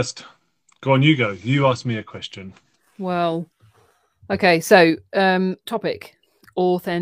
Go on, you go. You ask me a question. Well, okay. So, um, topic